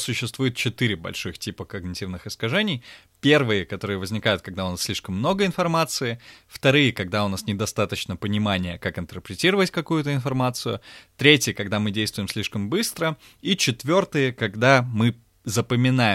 существует четыре больших типа когнитивных искажений. Первые, которые возникают, когда у нас слишком много информации. Вторые, когда у нас недостаточно понимания, как интерпретировать какую-то информацию. Третьи, когда мы действуем слишком быстро. И четвертые, когда мы запоминаем